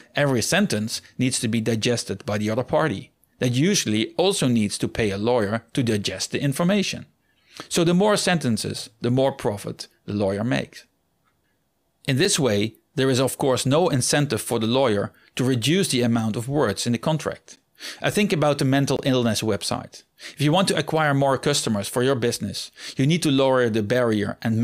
every sentence needs to be digested by the other party, that usually also needs to pay a lawyer to digest the information. So the more sentences, the more profit the lawyer makes. In this way, there is of course no incentive for the lawyer to reduce the amount of words in the contract I uh, think about the mental illness website. If you want to acquire more customers for your business, you need to lower the barrier and